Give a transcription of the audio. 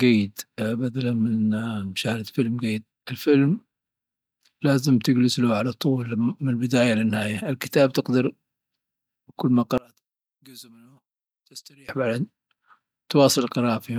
جيد بدلا من مشاهدة فيلم جيد. الفلم لازم تجلس له على طول من البداية للنهاية، الكتاب تقدر كل ما قرأت جزء منه تستريح وبعدين تواصل القراءة فيما